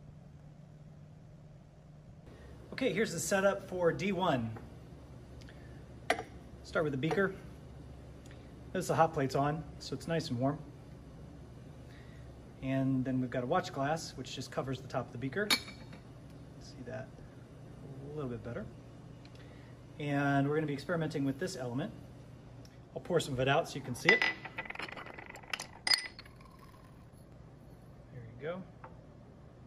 Okay, here's the setup for D1. Start with the beaker. This the hot plate's on, so it's nice and warm. And then we've got a watch glass, which just covers the top of the beaker. See that a little bit better. And we're gonna be experimenting with this element. I'll pour some of it out so you can see it. There you go.